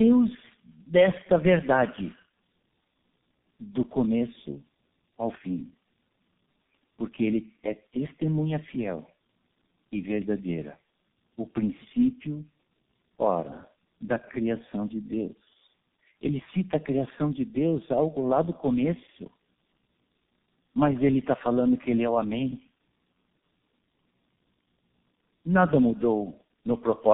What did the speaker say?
Deus desta verdade, do começo ao fim porque ele é testemunha fiel e verdadeira, o princípio, ora, da criação de Deus. Ele cita a criação de Deus algo lá do começo, mas ele está falando que ele é o Amém. Nada mudou no propósito